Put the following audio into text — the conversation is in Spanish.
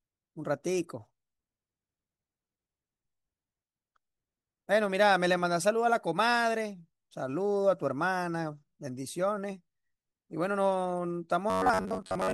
un ratico. Bueno, mira, me le manda saludo a la comadre, saludo a tu hermana, bendiciones. Y bueno, no estamos hablando, estamos en